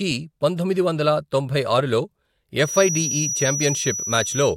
పంతొమ్మిది వందల తొంభై ఆరు ఎఫ్ఐడిఈ ఛాంపియన్షిప్ మ్యాచ్లో